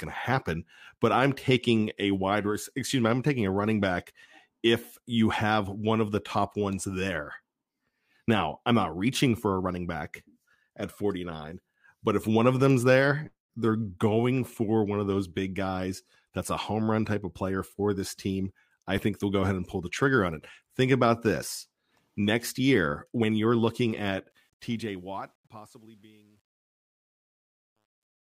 going to happen, but I'm taking a wide, excuse me, I'm taking a running back if you have one of the top ones there. Now, I'm not reaching for a running back at 49, but if one of them's there, they're going for one of those big guys that's a home run type of player for this team. I think they'll go ahead and pull the trigger on it. Think about this next year when you're looking at TJ Watt possibly being possibly being